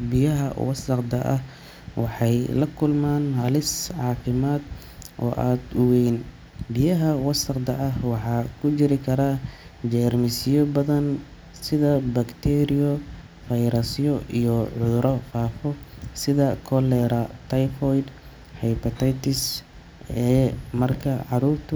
biyaha wasakhda ah waxay la kulmaan halis caafimaad oo aad u weyn. Biyaha wasakhda ah waxaa ku jiri kara jeermisyo badan sida bakteeriyo, fayrasyo iyo cudurro faafa sida cholera, typhoid, iyo hepatitis A. Marka carruurtu